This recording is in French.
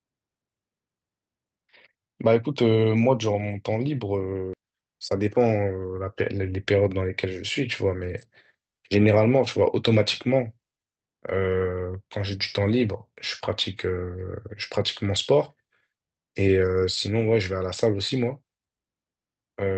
Bah écoute, euh, moi, durant mon temps libre, euh, ça dépend euh, la pé- les périodes dans lesquelles je suis, tu vois, mais généralement, tu vois, automatiquement, euh, quand j'ai du temps libre, je pratique, euh, je pratique mon sport. Et euh, sinon, ouais, je vais à la salle aussi, moi.